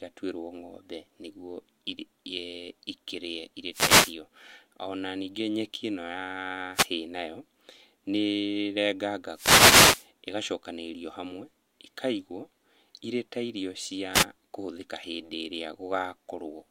igatuĩrwo ng'ombe nĩguo ikĩrĩe irĩ ta irio. Ona ningĩ nyeki ĩno ya hay nayo, nĩĩrengangagwo, ĩgacokanĩrĩrio hamwe ĩkaigwo irĩ ta irio cia kũhũthĩka hĩndĩ ĩrĩa gũgakorwo